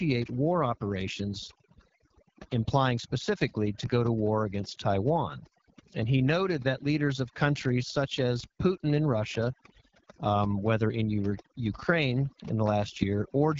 war operations, implying specifically to go to war against Taiwan? And he noted that leaders of countries such as Putin in Russia, um, whether in U- Ukraine in the last year or